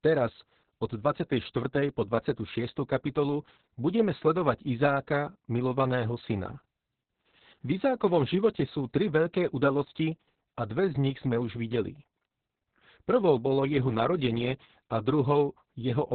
Teraz od 24. po 26. kapitolu budeme sledovať Izáka, milovaného syna. V Izákovom živote sú tri veľké udalosti a dve z nich sme už videli. Prvou bolo jeho narodenie a druhou jeho